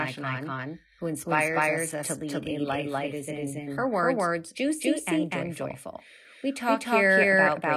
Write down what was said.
fashion icon who inspires us to lead a life that is, in her words, juicy and joyful. We talk here about